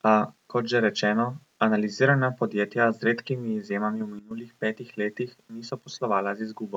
A, kot že rečeno, analizirana podjetja z redkimi izjemami v minulih petih letih niso poslovala z izgubo.